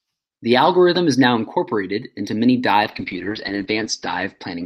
The algorithm is now incorporated into many dive computers and advanced dive planning